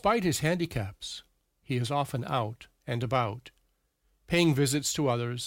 despite his handicaps, he is often out and about, paying visits to others,